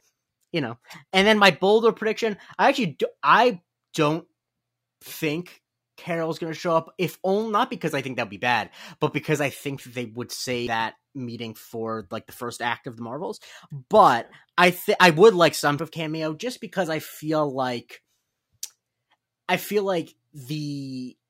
you know. And then my bolder prediction: I actually do, I don't think Carol's going to show up. If only not because I think that'd be bad, but because I think they would save that meeting for like the first act of the Marvels. But I think I would like some of cameo just because I feel like I feel like the